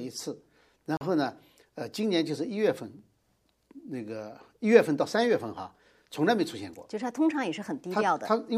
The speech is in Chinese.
一次。然后呢，呃，今年就是一月份，那个一月份到三月份哈，从来没出现过。就是他通常也是很低调的。他因